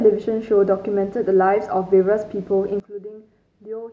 television show documented the lives of various people including Leo